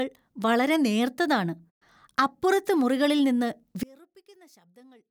വളരെ നേർത്തതാണ്, അപ്പുറത്തെ മുറികളിൽ നിന്ന് വെറുപ്പിക്കുന്ന ശബ്ദങ്ങൾ